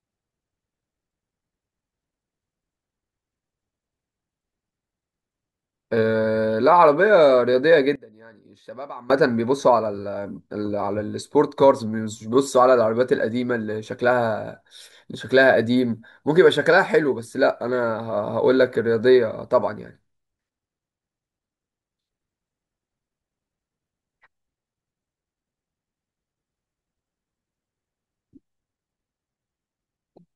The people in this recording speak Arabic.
آه، لا عربية رياضية جدا يعني الشباب عامة بيبصوا على ال ال- على السبورت كارز مش بيبصوا على العربيات القديمة اللي شكلها اللي شكلها قديم ممكن يبقى شكلها حلو بس لا أنا ه- هقول لك الرياضية طبعا يعني